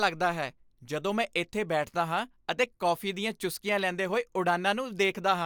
ਲੱਗਦਾ ਹੈ ਜਦੋਂ ਮੈਂ ਇੱਥੇ ਬੈਠਦਾ ਹਾਂ ਅਤੇ ਕੌਫੀ ਦੀਆਂ ਚੁਸਕੀਆਂ ਲੈਂਦੇ ਹੋਏ ਉਡਾਣਾਂ ਨੂੰ ਦੇਖਦਾ